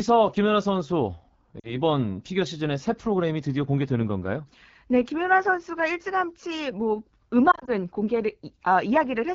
여기서 김연아 선수 이번 피겨 시즌에새 프로그램이 드디어 공개되는 건가요? 네, 김연아 선수가 일찌감치 뭐 음악은 공개를 아, 이야기를